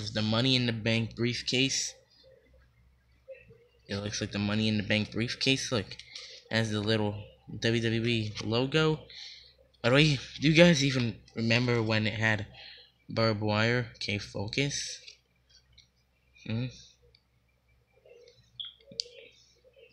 the Money in the Bank briefcase. It looks like the Money in the Bank briefcase. Look, has the little WWE logo. By the way, do you guys even remember when it had barbed wire? Okay, focus. hmm